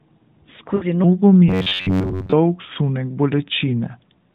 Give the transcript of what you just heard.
Skozi nogo mi je šinil dolg sunek bolečine.